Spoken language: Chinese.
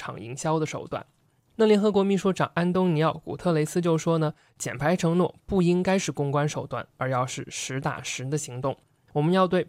场营销的手段。那联合国秘书长安东尼奥·古特雷斯就说呢，减排承诺不应该是公关手段，而要是实打实的行动。我们要对